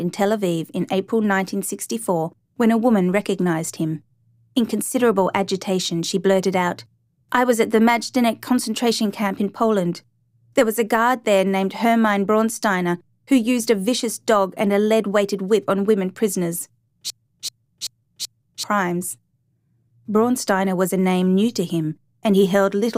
in Tel Aviv in April 1964 when a woman recognised him. In considerable agitation, she blurted out, I was at the Majdanek concentration camp in Poland. There was a guard there named Hermine Braunsteiner who used a vicious dog and a lead weighted whip on women prisoners. She crimes. Braunsteiner was a name new to him, and he held little